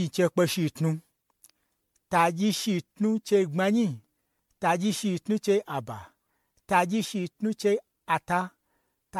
n chei kpe shitnu, tagyi shitnu n chei gbmanyi, tagyi shitnu n chei aba, tagyi shitnu n chei ata,